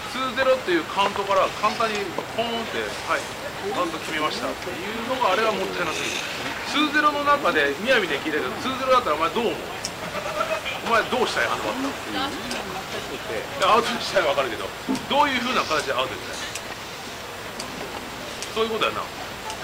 2-0というカウントから簡単にポーンって、はい、カウント決めましたっていうのがあれはもったいなすぎ2-0の中で宮城で聞いたけど2-0だったらお前どう思うお前どうしたいあのバッター、アウトにしたい分かるけどどういうふうな形でアウトにしたいそういうことやな